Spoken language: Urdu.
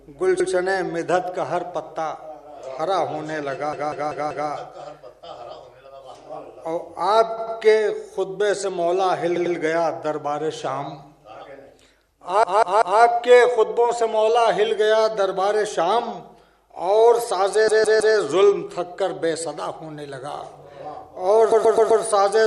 گلشن مدھت کا ہر پتا ہرا ہونے لگا اور آپ کے خطبے سے مولا ہل گیا دربار شام آپ کے خطبوں سے مولا ہل گیا دربار شام اور ساز ظلم تھک کر بے صدا ہونے لگا اور ساز